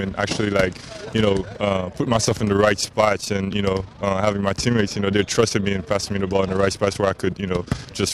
and actually, like, you know, uh, put myself in the right spots and, you know, uh, having my teammates, you know, they trusted me and passed me the ball in the right spots where I could, you know, just